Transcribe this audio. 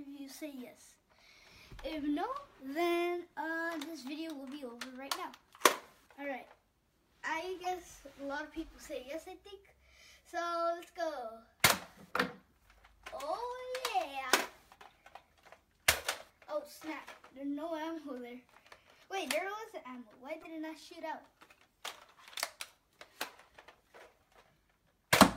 you say yes. If no, then uh, this video will be over right now. Alright. I guess a lot of people say yes, I think. So let's go. Oh, yeah. Oh, snap. There's no ammo there. Wait, there was ammo. Why did it not shoot out?